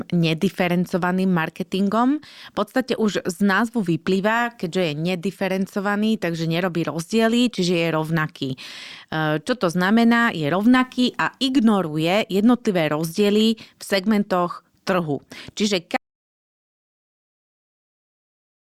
nediferencovaným marketingom. V podstate už z názvu vyplýva, keďže je nediferencovaný, takže nerobí rozdiely, čiže je rovnaký. E, čo to znamená? Je rovnaký a ignoruje jednotlivé rozdiely v segmentoch trhu. Čiže istú